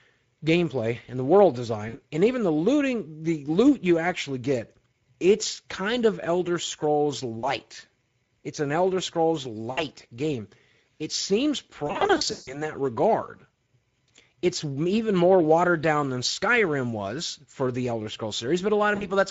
gameplay and the world design, and even the looting, the loot you actually get, it's kind of Elder Scrolls light it's an Elder Scrolls light game. It seems promising in that regard. It's even more watered down than Skyrim was for the Elder Scrolls series, but a lot people, that's